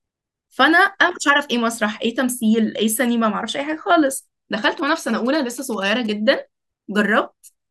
فانا انا مش عارف ايه مسرح ايه تمثيل ايه سينما ما اعرفش اي حاجه خالص دخلت وانا في سنه اولى لسه صغيره جدا جربت